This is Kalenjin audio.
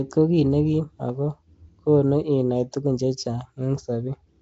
ko ki nekiim ako konu inai tukun chechang eng sabet.